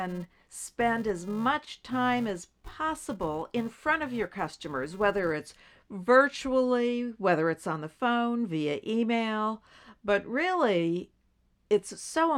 can spend as much time as possible in front of your customers, whether it's virtually, whether it's on the phone, via email. But really, it's so